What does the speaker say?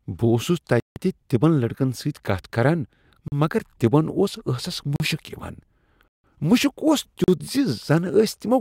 بہٕ اوسس تتہ تمن لٔڑکن سۭتۍ کتھ کران مگر تمن اوس ٲسس مشک یوان۔ مشک اوس تیتھ ز زنہٕ ٲسۍ تمو